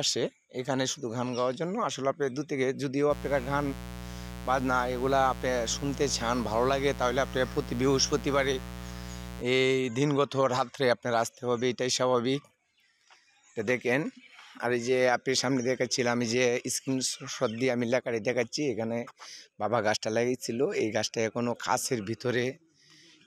আসে এখানে শুধু গান গাওয়ার জন্য আসলে আপনি দু থেকে যদিও আপনারা গান বাজনা এগুলা আপনি শুনতে চান ভালো লাগে তাহলে আপনার প্রতি বৃহস্পতিবারে এই দিনগত রাত্রে আপনার আসতে হবে এটাই স্বাভাবিক এটা দেখেন আর এই যে আপনি সামনে দেখাচ্ছিলাম যে স্ক্রিন দিয়ে আমি লেখাটি দেখাচ্ছি এখানে বাবা গাছটা লাগিয়েছিল এই গাছটা এখনও কাছের ভিতরে